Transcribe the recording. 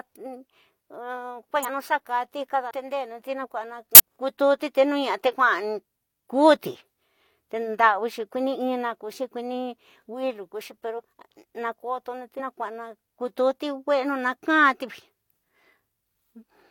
kuañanaña xa kati kada atender nati na kuanana kututi te no ñasa kuña, kuti te ñdawi xi kuiñi ñna kuxi, kuiñi wili kuxi pero na kotonu tina kua'a kututi we'enu na kaativaya.